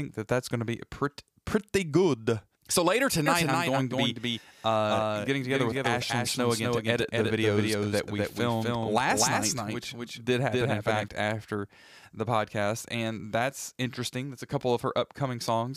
think that that's going to be pretty pretty good. So later tonight, I'm going to be uh, getting together with Ashlyn Snow again to edit the videos that we filmed last night, which did happen, in fact, after the podcast. And that's interesting. That's a couple of her upcoming songs.